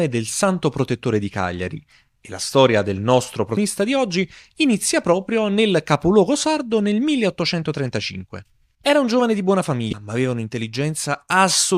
del santo protettore di Cagliari e la storia del nostro protagonista di oggi inizia proprio nel capoluogo sardo nel 1835. Era un giovane di buona famiglia, ma aveva un'intelligenza